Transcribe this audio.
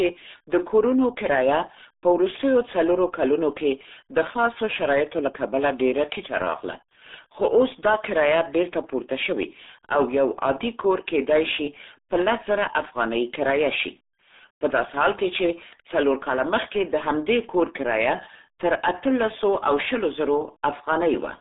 کې د کورونو کرایه په وروستیو څلورو کلونو کې د خاصو شرایطو له کبله ډېره ټیټه راغله. خو اوس دا کرایه بېرته پورته شوې او یو عادي کور کېدای شې په لس زره افغانۍ کرایه شي. په داسې حال کې چې څلور کاله مخکې د همدې کور کرایه تر اتلسو او شلو زرو افغانۍ وه.